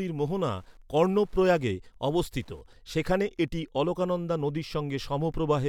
নদীর মোহনা কর্ণপ্রয়াগে অবস্থিত, সেখানে এটি অলকানন্দা নদীর সঙ্গে সমপ্রবাহে